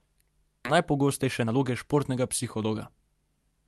najpogostejše naloge športnega psihologa?